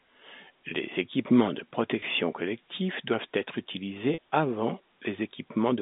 Les équipements de protection collectifs doivent être utilisés avant les équipements de